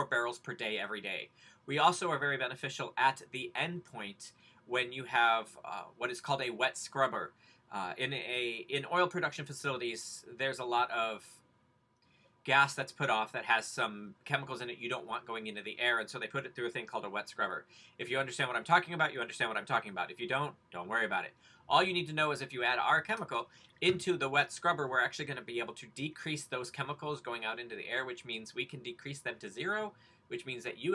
barrels per day every day. We also are very beneficial at the end point when you have uh, what is called a wet scrubber. Uh, in a in oil production facilities, there's a lot of gas that's put off that has some chemicals in it you don't want going into the air, and so they put it through a thing called a wet scrubber. If you understand what I'm talking about, you understand what I'm talking about. If you don't, don't worry about it. All you need to know is if you add our chemical into the wet scrubber, we're actually going to be able to decrease those chemicals going out into the air, which means we can decrease them to zero, which means that you